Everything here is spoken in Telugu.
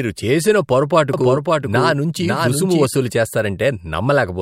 చేసిన పొరపాటుకు నా నుంచి రుసుము వసూలు చేస్తారంటే నమ్మలేకపోతున్నాను.